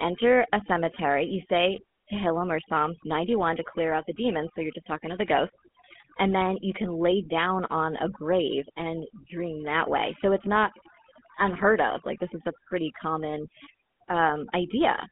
enter a cemetery. You say Tehillim or Psalms 91 to clear out the demons. So you're just talking to the ghosts. And then you can lay down on a grave and dream that way. So it's not unheard of. Like this is a pretty common um, idea